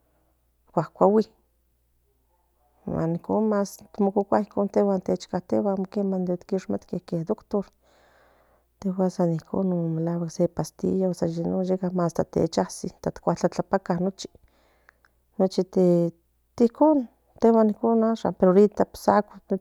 cuclan icon ma cucua ano quishmsti in doctor san pastilla o san lleno san cuatepsca de icon pero ahorita pues amo